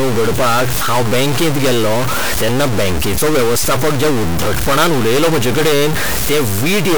उगडपाक हांव बॅंकेत गेल्लों तेन्ना बॅंकेचो वेवस्थापक ज्या उद्धटपणान उलयलो म्हजेकडेन तें वीट